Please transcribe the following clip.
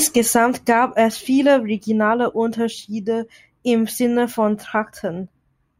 Insgesamt gab es viele regionale Unterschiede im Sinne von Trachten.